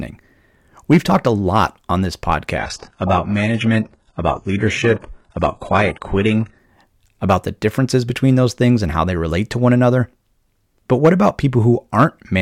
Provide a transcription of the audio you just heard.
We've talked a lot on this podcast about management, about leadership, about quiet quitting, about the differences between those things and how they relate to one another. But what about people who aren't